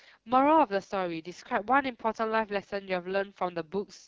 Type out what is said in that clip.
moral of the story describe one important life lesson you've learnt from the books